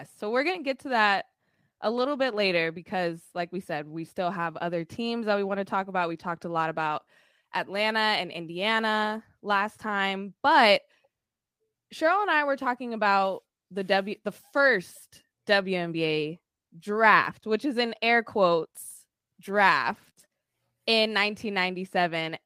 So we're going to get to that a little bit later because, like we said, we still have other teams that we want to talk about. We talked a lot about Atlanta and Indiana last time, but Sheryl and I were talking about the W, the first WNBA draft, which is in air quotes draft in 1997.